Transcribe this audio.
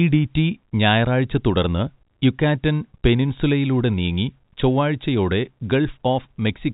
ഇഡിറ്റി ഞായറാഴ്ച, തുടർന്ന് യുകാറ്റൻ പെനിൻസുലയിലൂടെ നീങ്ങി ചൊവ്വാഴ്ചയോടെ ഗൾഫ് ഓഫ് മെക്സിക്കോയിൽ